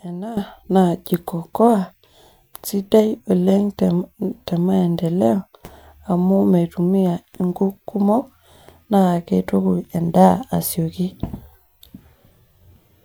ena naa jiko okoa, sidai oleng, temaendeleo, amu meitumia, inkuk kumok, naakituku edaa asioki.